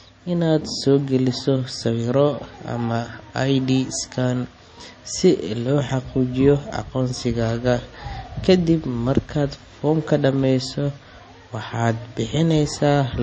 inaad soo geliso sawir ama ID scan si loo xaqiijiyo aqoonsigaaga. Kadib markaad foomka dhammayso, waxaad bixinaysaa